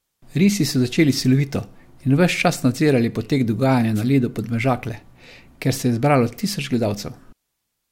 Risi so začeli silovito in ves čas nadzirali potek dogajanja na ledu Podmežakle, kjer se je zbralo tisoč gledalcev.